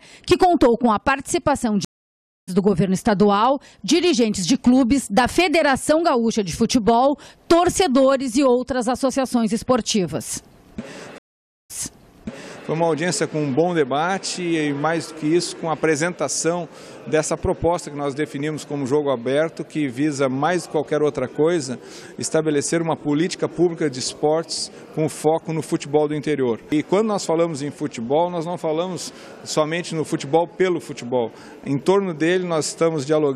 que contou com a participação de do governo estadual, dirigentes de clubes, da Federação Gaúcha de Futebol, torcedores e outras associações esportivas. Foi uma audiência com um bom debate e, mais do que isso, com a apresentação dessa proposta que nós definimos como jogo aberto, que visa, mais do que qualquer outra coisa, estabelecer uma política pública de esportes com foco no futebol do interior. E quando nós falamos em futebol, nós não falamos somente no futebol pelo futebol. Em torno dele, nós estamos dialogando